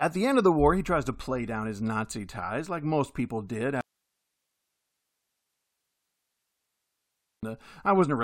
At the end of the war, he tries to play down his Nazi ties, like most people did after uh, I wasn't